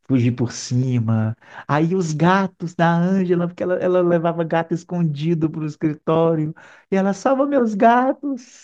fugir por cima. Aí os gatos da Ângela, porque ela, ela levava gato escondido pro escritório. E ela salva meus gatos.